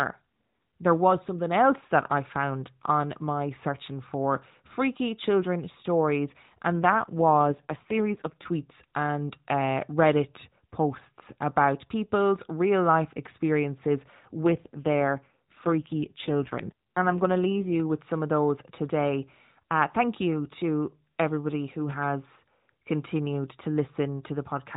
there was something else that I found on my searching for freaky children stories, and that was a series of tweets and uh, Reddit posts about people's real life experiences with their freaky children. And I'm going to leave you with some of those today. Uh, thank you to everybody who has continued to listen to the